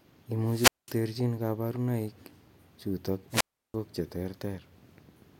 Imuch koterchin kaborunoik chutok lagok cheterter